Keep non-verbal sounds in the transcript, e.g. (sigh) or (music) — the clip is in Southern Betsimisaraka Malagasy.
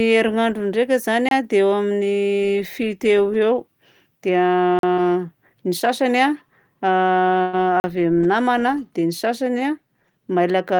herinandro ndraika zany a dia eo amin'ny fito eo ho eo. Dia ny sasany a, (hesitation) avy amin'ny namagna, dia ny sasany a, mailaka